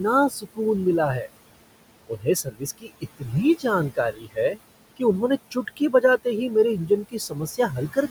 सुकून मिला है, उन्हें सर्विस की इतनी जानकारी है कि उन्होंने चुटकी बजाते ही मेरे इंजन की समस्या हल कर